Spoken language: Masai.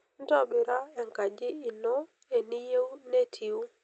Ntobira enkaji ino eniyieu netiuu.